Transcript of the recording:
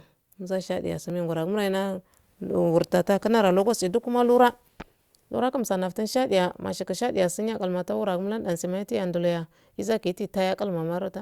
nzashadeyaso mengwara ngurena wurtata kunatuna lagos duk maloraa mashikshadeya sunya kanya makaltan shadeyasun izakeikun tayakeyitul mamarota